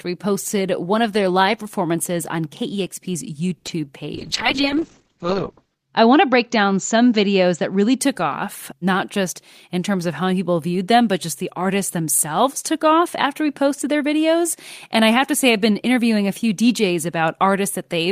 we posted one of their live performances on KEXP's YouTube page. Hi, Jim. Hello. I want to break down some videos that really took off, not just in terms of how people viewed them, but just the artists themselves took off after we posted their videos. And I have to say, I've been interviewing a few DJs about artists that they've